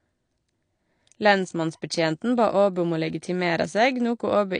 Lensmannsbetjenten bad Åbø om å legitimera seg, noko Åbø